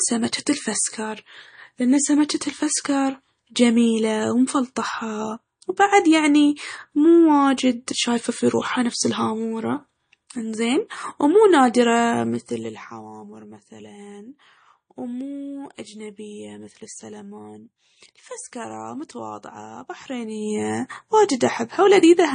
سمجة الفسكر. لأن سمجة الفسكرجميلة ومفلطحة وبعد يعني مو واجد شايفة في روحها نفس الهامورة. انزين ومو نادرة مثل الحوامر مثلاً، ومو أجنبية مثل السلمون، الفسكرة متواضعة بحرينية، واجد أحبها ولذيذة